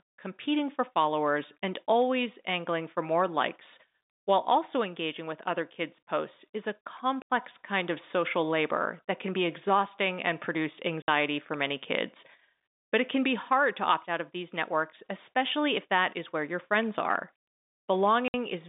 competing for followers, and always angling for more likes while also engaging with other kids' posts is a complex kind of social labor that can be exhausting and produce anxiety for many kids. But it can be hard to opt out of these networks, especially if that is where your friends are. Belonging is